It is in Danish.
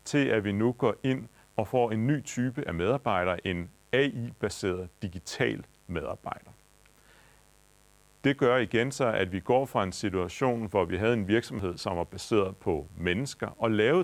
til at vi nu går ind og får en ny type af medarbejdere, en AI-baseret digital medarbejder. Det gør igen så, at vi går fra en situation, hvor vi havde en virksomhed, som var baseret på mennesker og lavet